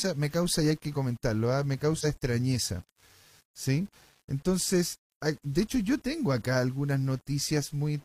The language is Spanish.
me causa, y hay que comentarlo, ¿ah? me causa extrañeza. ¿Sí? Entonces, de hecho, yo tengo acá algunas noticias muy